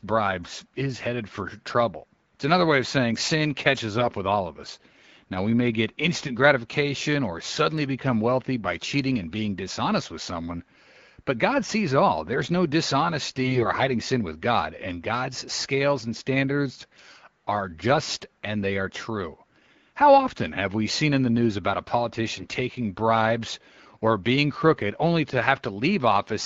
bribes is headed for trouble. It's another way of saying sin catches up with all of us. Now, we may get instant gratification or suddenly become wealthy by cheating and being dishonest with someone, but God sees all. There's no dishonesty or hiding sin with God, and God's scales and standards are just and they are true. How often have we seen in the news about a politician taking bribes or being crooked, only to have to leave office